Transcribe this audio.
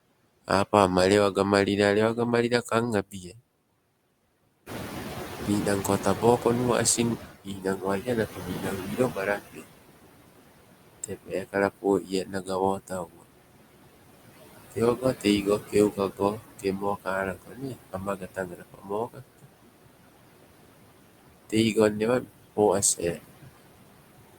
Apama alewo gamalila, alewa gamalila kang abiai. Ninangko tabo konuwa asing, ninang wai anapu ninang wilobalape. Tee peekala poienna gawotanwa. Tewago teigo keukago, kemmmokalago nee, amagatanga amo kapta. Teigo nne awa po asie,